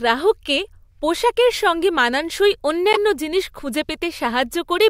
গ্রাহককে পোশাকের সঙ্গে মানানসই অন্যান্য জিনিস খুঁজে পেতে সাহায্য করে